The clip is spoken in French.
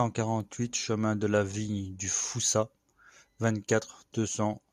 cent quarante-huit chemin de la Vigne du Foussat, vingt-quatre, deux cents,